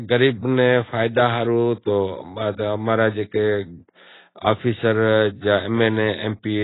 غریباں ناں فائدا ہاروں، اماں را آفیسر کو ایم این اے کو ایم پی